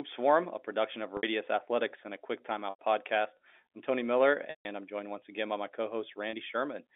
Hoops Forum, a production of Radius Athletics and a Quick Timeout podcast. I'm Tony Miller, and I'm joined once again by my co host, Randy Sherman.